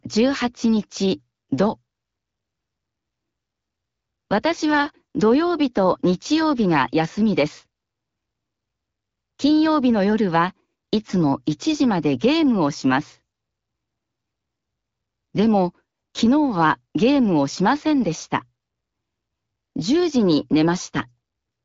18日、土。私は土曜日と日曜日が休みです。金曜日の夜はいつも1時までゲームをします。でも昨日はゲームをしませんでした。10時に寝ました。